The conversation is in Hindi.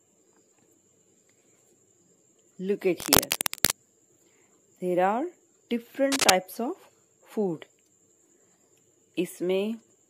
look at here there are different types of food इसमें